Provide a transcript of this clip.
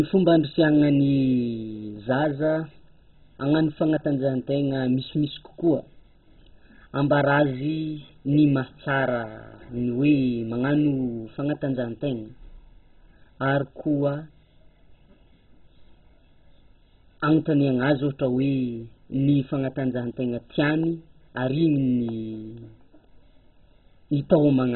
fomba andrisiagna ny zaza hagnagno fagnatanjahantena misimisy kokoa ambara azy ny mahatsara ny hoe magnagno fagnatanjahantegna ary koa agnotaniana azy ohatra hoe ny fagnatanjahantegna tiany ary igny hitaomana